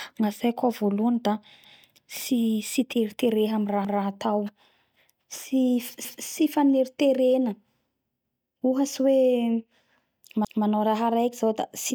gnatsaiko ao voalohany da tsy tsy teritere amy raha atao tsy faneriterena ohatsy hoe manao raha raiky zao da tsy